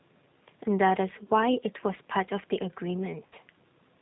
and that is why IT was part of the agreement